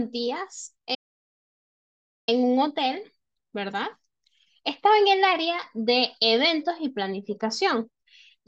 pasantías en un hotel, ¿verdad? Estaba en el área de eventos y planificación.